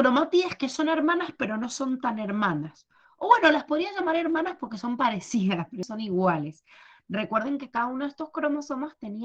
cromátides que son hermanas pero no son tan hermanas. O bueno, las podría llamar hermanas porque son parecidas, pero son iguales. Recuerden que cada uno de estos cromosomas tenía